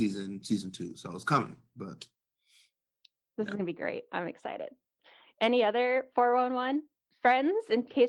season season two, so it's coming, but this yeah. is gonna be great. I'm excited. Any other 411 friends? In case